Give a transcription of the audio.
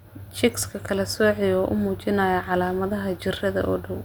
Chicks kala sooci oo muujinaya calaamadaha jirrada oo daaw.